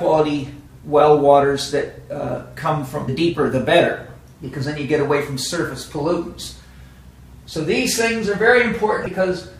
quality well waters that uh, come from deeper the better because then you get away from surface pollutants. So these things are very important because